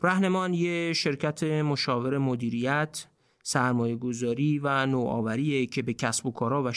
رهنمان یه شرکت مشاور مدیریت، سرمایه گذاری و نوآوری که به کسب و کارها و